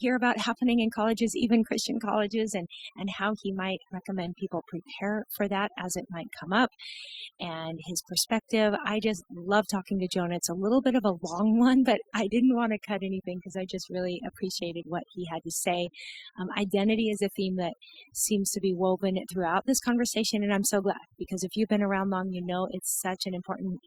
hear about happening in colleges, even Christian colleges, and, and how he might recommend people prepare for that as it might come up and his perspective. I just love talking to Jonah. It's a little bit of a long one, but I didn't want to cut anything because I just really appreciated what he had to say. Um, identity is a theme that seems to be woven throughout this conversation, and I'm so glad because if you've been around long, you know it's such an important